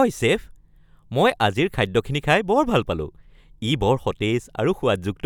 হয় চেফ, মই আজিৰ খাদ্যখিনি খাই বৰ ভাল পালোঁ। ই বৰ সতেজ আৰু সোৱাদযুক্ত